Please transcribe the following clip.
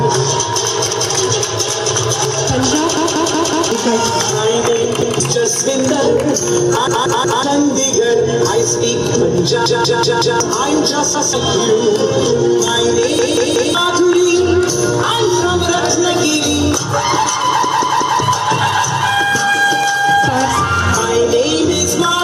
Punjab My name is Jaswinder. I'm from Chandigarh. I speak Punjabi, but I'm just like you. My name